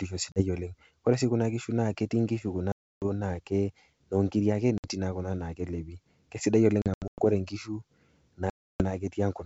oleng. Ore sii kuna kishu naa ketii inkishu kuna duo naake noonkiri ake netii naa kuna naa kelepi kesidai oleng amu ore inkishu naa naripi tiang' kuna